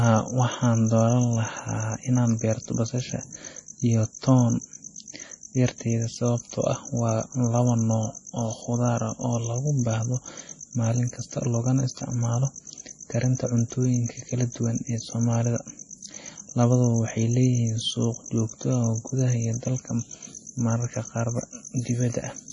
Haa, waxaan dooran lahaa inaan beerto basasha iyo toon beertayda sababtoo ah waa labo nooc oo khudaar ah oo aad loogu baahdo maalin kasta, loogana isticmaalo karinta cunnooyinka kala duwan ee soomaalida. Labaduba waxay leeyihiin suuq joogto ah gudaha dalka iyo mararka qaar dibadda,